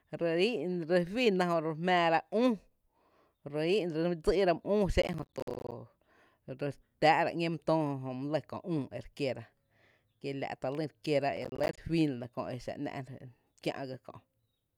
re íí’ re fïna jö re jmⱥⱥ ra üú, re í’ re dsí’ra mý üü xé’n jöto re tⱥⱥ’ra ‘ñéé mý töó jö, Jó my lɇ köö üú re kiéra kiela’ talyn re kiera e re lɇ re fín la nɇ jö exa ‘ná’ kiä’ gá kö’.